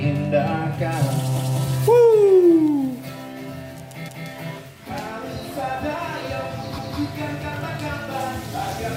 tindakan